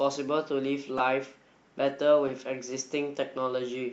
possible to live life better with existing technology